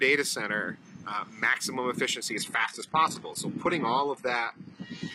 data center, uh, maximum efficiency as fast as possible. So putting all of that